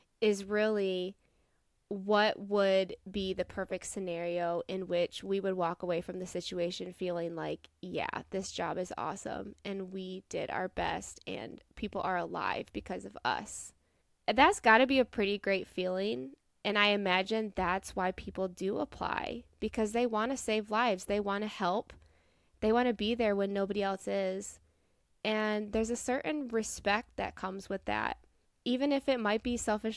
is really what would be the perfect scenario in which we would walk away from the situation feeling like, yeah, this job is awesome and we did our best and people are alive because of us? That's got to be a pretty great feeling. And I imagine that's why people do apply because they want to save lives, they want to help, they want to be there when nobody else is. And there's a certain respect that comes with that even if it might be selfishly